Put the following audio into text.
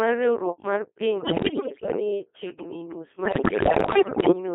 mar riwruok mar pinje nyiso ni chiegni nus mar jodak ma pinyno